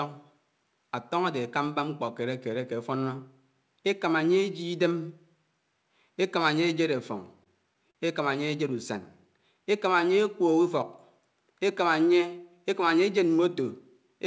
átoñ ádé ákámbá mkpó erékéré ké amfónó, èkámá ányé ésié ídém, ékámá ányé éséd áfóñ, ékámá ányé éjéd ùsán, ékámá ányé ékwòk ùfók, ékámá ányé, ékámá ányé